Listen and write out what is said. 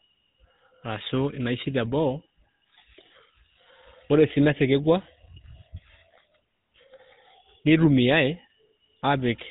ashu naishi teboo ore si inasesekwa nitumiai apik